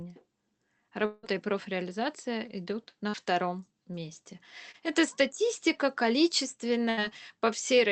Работа и профреализация идут на втором месте. Это статистика количественная по всей